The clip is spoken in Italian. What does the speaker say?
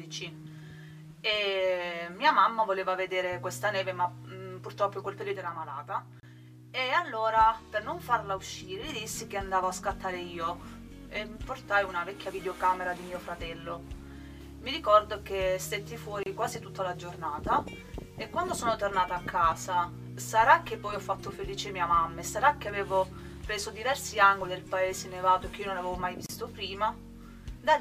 e mia mamma voleva vedere questa neve ma mh, mm, purtroppo in quel periodo era malata e allora per non farla uscire gli dissi che andavo a scattare io e portai una vecchia videocamera di mio fratello mi ricordo che stetti fuori quasi tutta la giornata e quando sono tornata a casa sarà che poi ho fatto felice mia mamma e sarà che avevo preso diversi angoli del paese nevato che io non avevo mai visto prima da